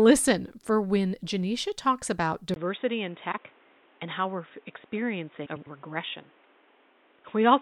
Listen for when Janisha talks about diversity in tech and how we're experiencing a regression. We also